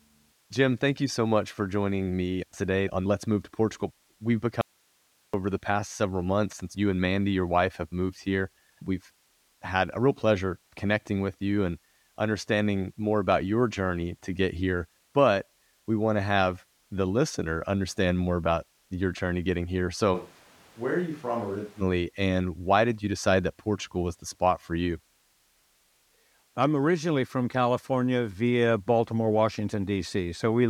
Jim, thank you so much for joining me today on Let's Move to Portugal. We've become over the past several months since you and Mandy, your wife, have moved here. We've had a real pleasure connecting with you and understanding more about your journey to get here. But we want to have the listener understand more about your journey getting here. So, where are you from originally, and why did you decide that Portugal was the spot for you? I'm originally from California via Baltimore, Washington, D.C. So we